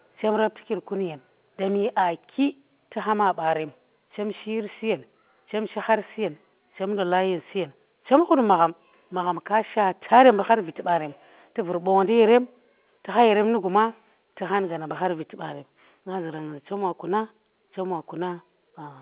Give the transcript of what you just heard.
chem rapti kir ku nu yen daa mi aa ki tu hama barem chem shi yir suyen chem shi har suyen, chem ndola yen su yen chem khut magham magham ka shata rem khut magham magham ka shata rem mbu har viti barem tu vur bong ndi ye rem tu he yerem nu guma tu han gana mbu har viti barem nga zeran za chem wa kuna.